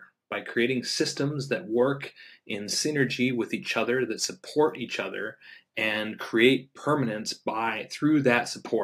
by creating systems that work in synergy with each other, that support each other, and create permanence by through that support,